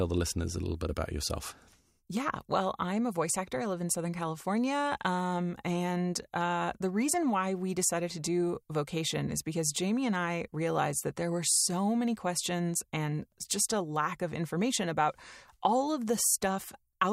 the listeners a little bit about yourself? Yeah, well, I'm a voice actor. I live in Southern California. Um, and uh, the reason why we decided to do vocation is because Jamie and I realized that there were so many questions and just a lack of information about all of the stuff